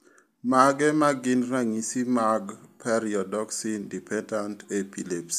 Mage magin ranyisi mag Pyridoxine dependent epilepsy?